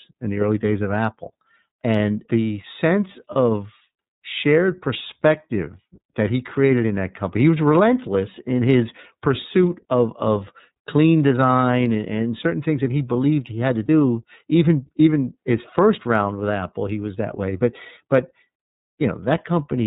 in the early days of apple and the sense of shared perspective that he created in that company. He was relentless in his pursuit of of clean design and, and, certain things that he believed he had to do. Even even his first round with Apple, he was that way. But but you know that company